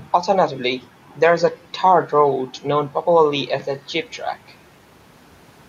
Alternatively, there is a tarred road known popularly as the "jeep track".